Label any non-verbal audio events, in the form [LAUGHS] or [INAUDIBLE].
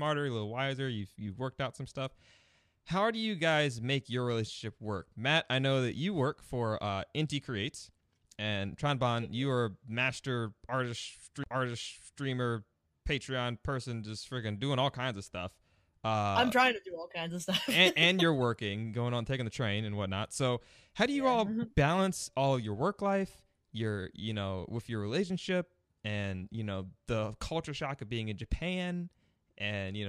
smarter, a little wiser. You've you've worked out some stuff. How do you guys make your relationship work, Matt? I know that you work for uh, Inti Creates, and Tronbon, you are master artist, streamer, Patreon person, just freaking doing all kinds of stuff. Uh, I'm trying to do all kinds of stuff. and, and, [LAUGHS] you're working, going on, taking the train and whatnot. So, how do you yeah. all mm-hmm. balance all your work life, your, you know, with your relationship, and you know the culture shock of being in Japan, and you know